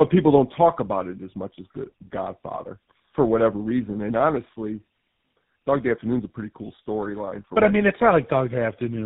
but people don't talk about it as much as Good Godfather for whatever reason. And honestly, Dog Day Afternoon's a pretty cool storyline. But I mean, it's not like Dog Day Afternoon